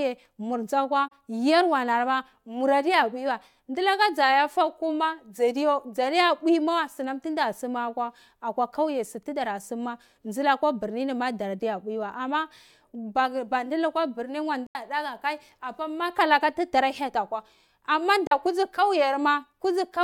mur nzunam akwa yorwa ni ma muradiya bwi wai ndulaka ada ya fah kum ma dzadiya bwi ma wai sunam kunada pwi akwa birnai ni ma adiyo pwi wai ama mandu lukwa birni ngwa nda daga daga kai apa maka loka tudar toya hyatiakwa oma nda kudzi kavy